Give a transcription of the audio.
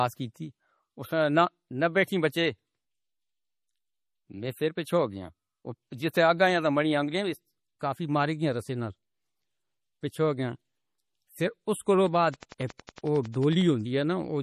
کی تھی اُس نے نہ بیٹھی بچے نہ پھر پیچھے ہو گیا جسے آیا گیا کافی ماری گیا۔ پھر اُسکو تو بعد وو ڈھولی ہوتی ہے نا وو